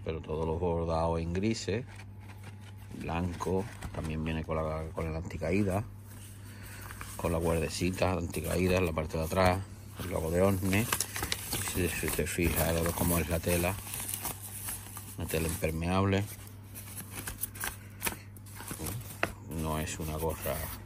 pero todos los bordados en grises blanco, también viene con la, con anticaída, con la guardecita anticaída en la parte de atrás, el logo de Osne. Si, se te fijas, como es la tela, una tela impermeable. No es una gorra